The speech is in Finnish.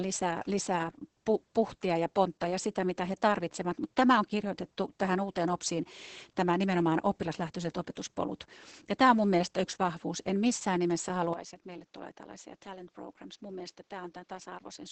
lisää, lisää pu- puhtia ja pontta ja sitä, mitä he tarvitsevat. Mutta tämä on kirjoitettu tähän uuteen OPSiin, tämä nimenomaan oppilaslähtöiset opetuspolut. Ja tämä on mun mielestä yksi vahvuus. En missään nimessä haluaisi, että meille tulee tällaisia talent programs. Mun mielestä tämä on tämä tasa-arvoisen